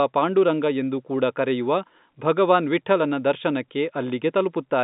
ಪಾಂಡುರಂಗ ಎಂದು ಕೂಡ ಕರೆಯುವ ಭಗವಾನ್ ವಿಠ್ಠಲನ ದರ್ಶನಕ್ಕೆ ಅಲ್ಲಿಗೆ ತಲುಪುತ್ತಾರೆ.